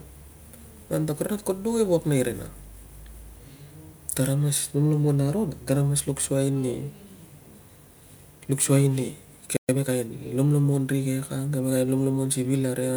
No antok, ri nat, ko duk i wuak nei rina. Tara mas lomlomon aro, tara mas luk suai ni, luk suai ni keve kain lomlomon rikek ang, keve lomlomonai si vil arikek